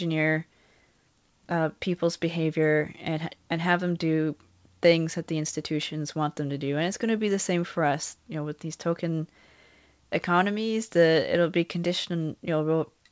engineer uh, people's behavior and and have them do things that the institutions want them to do and it's going to be the same for us you know with these token economies that it'll be conditioned, you know, will,